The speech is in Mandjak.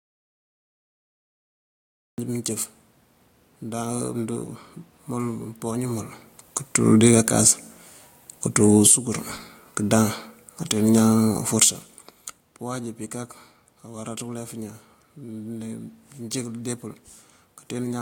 mëncëf këpooñ mël kanţú dí kakas kënţú usúkar kandáan kanţeend ñaan uforësa. Pëwáaj pí kak, awará ţí ulef ñaan uncí këndee pul kanţeend ñaan